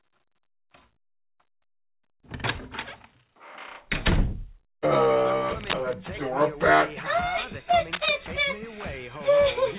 Uh, uh, so we're back.